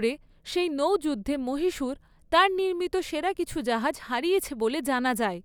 সেই নৌযুদ্ধে মহীশূর তার নির্মিত সেরা কিছু জাহাজ হারিয়েছে বলে জানা যায়।